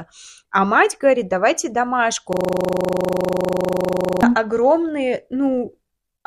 А мать говорит, давайте домашку. угу. огромные, ну,